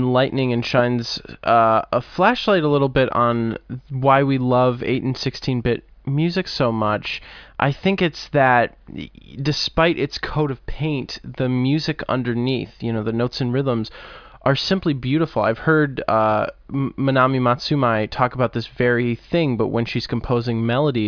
in lightning and shines uh, a flashlight a little bit on why we love 8 and 16 bit music so much. I think it's that despite its coat of paint, the music underneath, you know, the notes and rhythms are simply beautiful. I've heard uh, Manami Matsumae talk about this very thing, but when she's composing melodies,